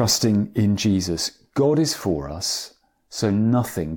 trusting in Jesus. God is for us, so nothing